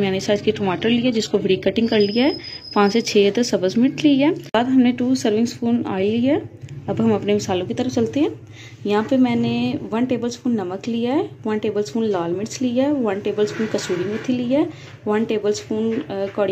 दरमिया साइज़ के टमाटर लिए जिसको ब्रिक कटिंग कर लिया है पाँच से छः अदर सब्ज़ मिर्च ली है बाद हमने टू सर्विंग स्पून आई लिया है अब हम अपने मसालों की तरफ चलते हैं यहाँ पे मैंने वन टेबलस्पून नमक लिया है वन टेबलस्पून लाल मिर्च लिया है वन टेबलस्पून कसूरी मेथी लिया है वन टेबलस्पून